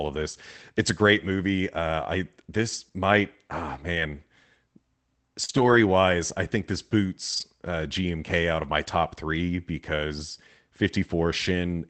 of this. It's a great movie. Uh, I this might ah man, story wise, I think this boots uh, GMK out of my top three because 54 Shin